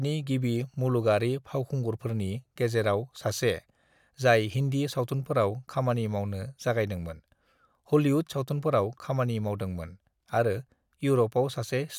गिबि मुलुगारि फावखुंगुरफोरनि गेजेराव सासे जाय हिन्दी सावथुनफोराव खामानि मावनो जागायदोंमोन, हलिवुद सावथुनफोराव खामानि मावदोंमोन आरो इउरपआव सासे